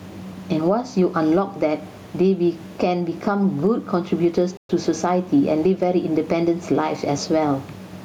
and once you unlock that they be can become good contributors to society and live very independent life as well